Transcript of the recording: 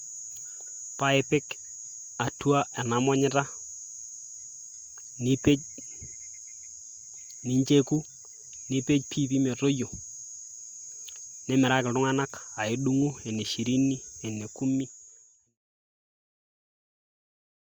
pa ipik atua enamonyita, nipej, nincheku, nipej piipi metoyio, nimiraki iltung'anak. Ah idung'u ene shirini, ene kumi, ene mea, ninkunaa nejia.